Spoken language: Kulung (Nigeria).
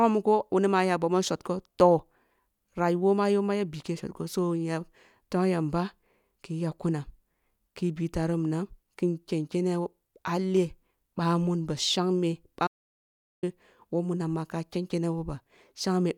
muko wuni ba ya bomo shortcut rayuwo yomaya bike shortcut so nya tong yamba ki yakkunam ki bi tare woh minam kin ken kene woh hale baman ba shangme ъa woh munam ma ka ken kene woh ba shangme